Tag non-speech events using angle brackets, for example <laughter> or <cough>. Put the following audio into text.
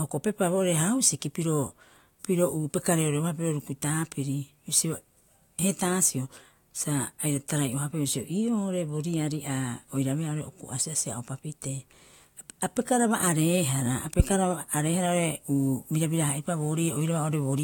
hokopepaa boo'ore hausiki pirp- piro- piro uu peka reoreobohara pirio rukutaapiri bisio, heetaasio, sa aira tarai'ohaapeu bisio ii'oo oo'ore bo riari a oirabeea okuu asi'asi a oppitee. A pekaraba arehara- a pekaraba areehara oo'ore <hesitation> birabira- hara'iripa boorii oiraba oo'ore bo